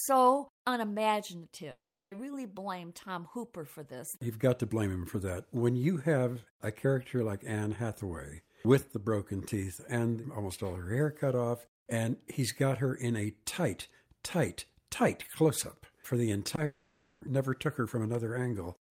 so unimaginative. really blame Tom Hooper for this. You've got to blame him for that. When you have a character like Anne Hathaway, with the broken teeth and almost all her hair cut off. And he's got her in a tight, tight, tight close up for the entire Never took her from another angle.